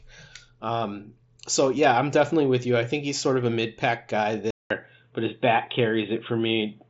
Um, so yeah, I'm definitely with you. I think he's sort of a mid pack guy there, but his back carries it for me.